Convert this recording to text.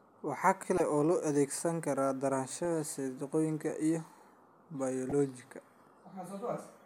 waxa kale oo loo adeegsadaa daraasaadka sayniska iyo bayoolojiga.